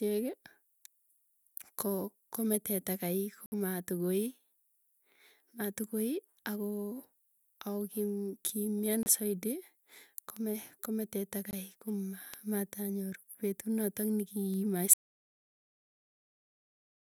kericheki kome teta kai komatokoi, matokoi ako, ako kimwan zaidi kome, kome teta kai. komaa matanyoru kopetut notok nikii maisulda